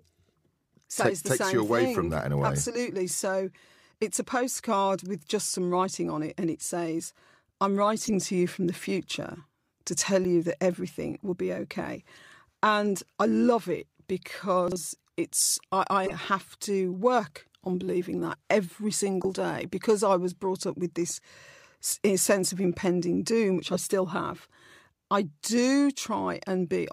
takes you away thing. from that in a way. Absolutely. So it's a postcard with just some writing on it, and it says, I'm writing to you from the future to tell you that everything will be okay. And I love it because it's I, I have to work on believing that every single day because I was brought up with this sense of impending doom, which I still have, I do try and be